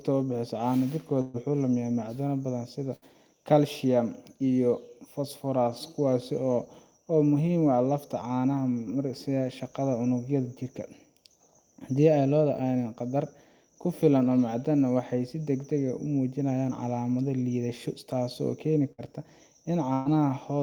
ah u bixiso caano, jidhkooda wuxuu lumiyaa macdano badan sida calcium iyo phosphorus kuwaas oo muhiim u ah lafta, caanaha iyo shaqada unugyada jidhka. Haddii lo'da aanay helin qadar ku filan oo macdan ah, waxay si degdeg ah u muujinayaan calaamado liidasho, taasoo keeni karta in caanaha hoos